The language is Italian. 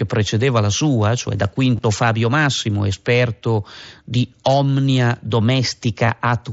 precedeva la sua, cioè da Quinto Fabio Massimo, esperto di omnia domestica atue